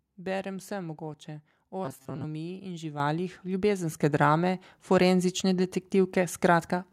Berem vse mogoče, o astronomiji in živalih, ljubezenske drame, forenzične detektivke, skratka,